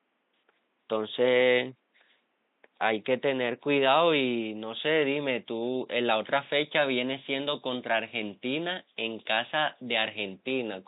Entonces... Hay que tener cuidado y no sé, dime tú, en la otra fecha viene siendo contra Argentina en casa de Argentina.